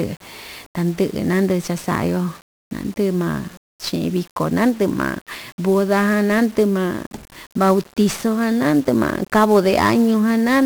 tandɨ'ɨ na‑ndɨ'ɨ cha‑sa'a‑yo na‑ndɨ'ɨ maa chi'in viko na‑ndɨ'ɨ maa boda jan na‑ndɨ'ɨ maa bautiso jan nandɨ'ɨ maa cabo de año jan